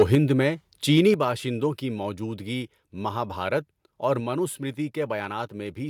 ہند میں چینی باشندوں کی موجودگی مہابھارت اور منو اسمرتی کے بیانات میں بھی